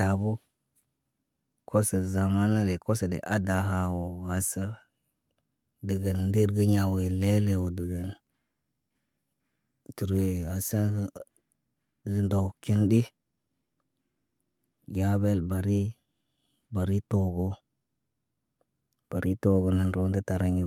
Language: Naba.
tabo, kosol zaamani niko kosode ad- daha woo masə. Degen nder deɲa woo lele wo dəgən. Turi asa gə nə ndo kindi. Geyabel bari bari toobo. Bari toobo na roonda tariɲa